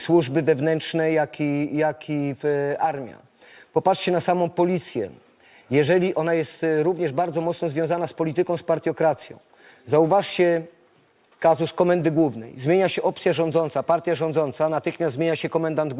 służby wewnętrzne, jak i, jak i w, armia. Popatrzcie na samą policję. Jeżeli ona jest y, również bardzo mocno związana z polityką, z partiokracją. Zauważcie kazus komendy głównej. Zmienia się opcja rządząca, partia rządząca, natychmiast zmienia się komendant